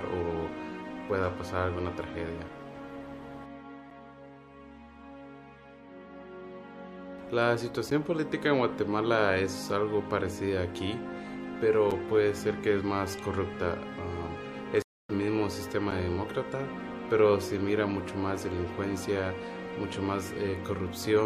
o pueda pasar alguna tragedia. La situación política en Guatemala es algo parecida aquí, pero puede ser que es más corrupta. Ah, es mismo sistema demócrata, pero se mira mucho más delincuencia, mucho más eh, corrupción